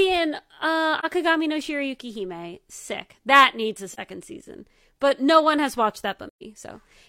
in uh, Akagami no Shirayuki Hime. Sick. That needs a second season. But no one has watched that but me. So,